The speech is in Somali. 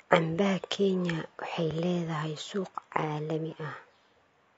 Canbaha Kenya waxay leedahay suuq caalami ah.